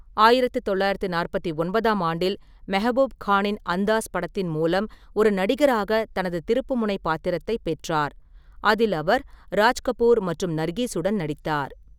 ஆயிரத்து தொள்ளாயிரத்தி நாற்பத்தி ஒன்பதாம் ஆண்டில் மெஹ்பூப் கானின் 'அந்தாஸ்' படத்தின் மூலம் ஒரு நடிகராக தனது திருப்புமுனை பாத்திரத்தைப் பெற்றார், அதில் அவர் ராஜ் கபூர் மற்றும் நர்கிஸுடன் நடித்தார்.